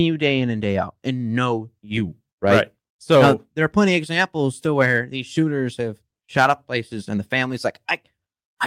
you day in and day out and know you, right? right. So now, there are plenty of examples to where these shooters have shot up places and the family's like, I, I